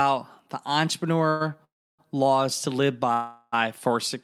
about the entrepreneur laws to live by for